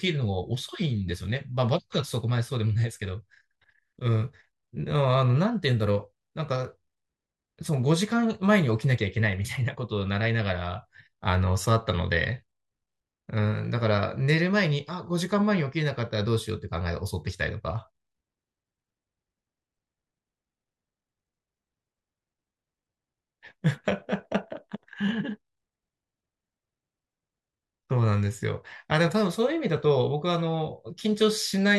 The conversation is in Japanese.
きるのが遅いんですよね。まあ、僕はそこまでそうでもないですけど。うん。あの、なんて言うんだろう。なんか、その5時間前に起きなきゃいけないみたいなことを習いながら、あの、育ったので、うん、だから寝る前に、あ、5時間前に起きれなかったらどうしようって考えが襲ってきたりとか。そうなんですよ。あ、でも多分そういう意味だと、僕はあの、緊張しな